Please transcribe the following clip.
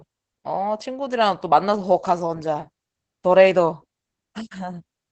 어, 친구들이랑 또 만나서 거 가서 혼자. 도레이도.